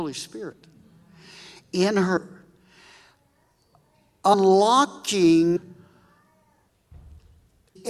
Holy Spirit in her, unlocking